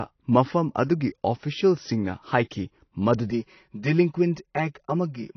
ꯃꯐꯝ ꯑꯗꯨꯒꯤ ꯑꯣꯐꯤꯁ꯭ꯌꯦꯜꯁꯤꯡꯅ ꯍꯥꯏꯈꯤ ꯃꯗꯨꯗꯤ ꯗꯤꯂꯤꯟꯀ꯭ꯋꯦꯟ ꯑꯦꯛ ꯑꯃꯒꯤ